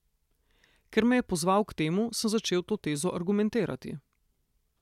Ker me je pozval k temu, sem začel to tezo argumentirati.